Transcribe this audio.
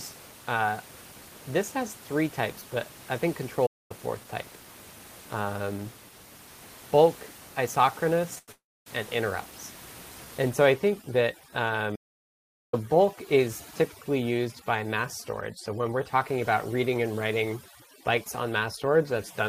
uh, this has three types, but I think control a fourth type. Um, bulk, isochronous, and interrupts. And so I think that, um, bulk is typically used by mass storage. So when we're talking about reading and writing bytes on mass storage, that's done through a bulk